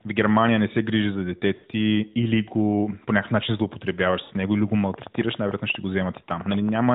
в Германия не се грижи за детето ти или го по някакъв начин злоупотребяваш с него или го малтретираш, най-вероятно ще го вземат и там. Нали, няма